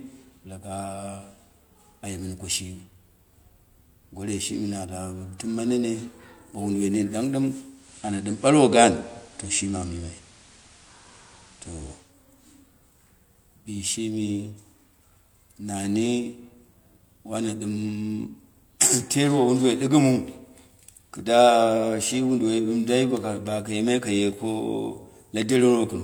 bɨla ka aye mini kashi mi, goroi shɨmi na lau tɨmma nene, bo wo duwoi nin ɗang ɗɨm, ana ɗim ɓalwo gan to shimi an yimai, to bishɨmi, nani wana ɗɨm teeri wo woduwoi ɗɨgɨmu, kɨda shi woduwoi ɗɨm dai boka bako yimai kaye ko- kladerenuto kɨn